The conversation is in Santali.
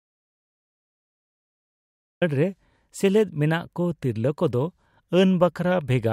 ᱨᱮ ᱥᱮᱞᱮᱫ ᱢᱮᱱᱟᱜ ᱠᱚ ᱛᱤᱨᱞᱟᱹ ᱠᱚᱫᱚ ᱟᱹᱱ ᱵᱟᱠᱷᱨᱟ ᱵᱷᱮᱜᱟᱨ